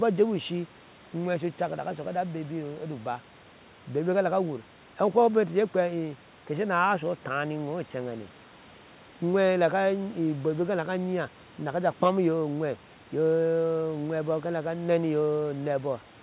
ka jebo ushi uwe shuchak i woh phen ubingyete eyeh ke shina a ahasotaah ni woh inchen hane uwebɔ ka neni uneboatarnobeh